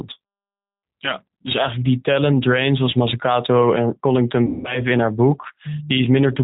Ja, dus eigenlijk die talent drain, zoals Mazzucato en Collington beschrijven in haar boek, die is minder